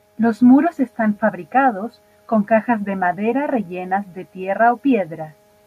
Los muros están fabricados con cajas de madera rellenas de tierra o piedras.